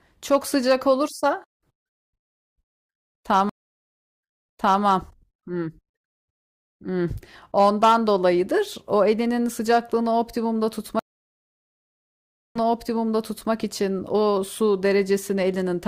Çok sıcak olursa tamam. Hı. Hımm. Ondan dolayıdır. O elinin sıcaklığını optimumda tutmak için o su derecesini elinin